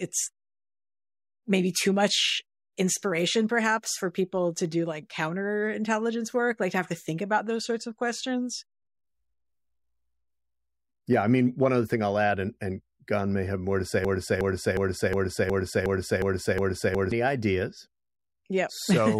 it's maybe too much inspiration perhaps for people to do like counterintelligence work, like to have to think about those sorts of questions. Yeah, I mean, one other thing I'll add, and, and Gan may have more to say any ideas. Yeah. so,